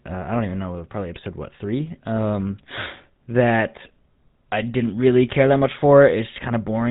Uh, I don't even know, probably episode what three. Um, that I didn't really care that much for. It's kind of boring.